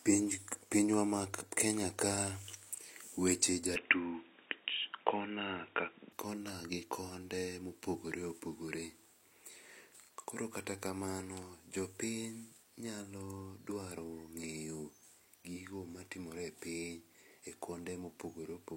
Pinywa maKenya ka weche jatuj kona gi konde mopogore opogore. Koro kata kamano jopiny nyalo dwaro ng'eyo gigo matimore e piny e konde mopogore